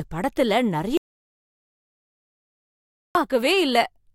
படத்துல நிறைய எதிர்பார்க்கவே இல்ல.